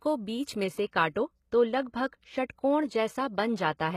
को बीच में से काटो तो लगभग षटकोण जैसा बन जाता है।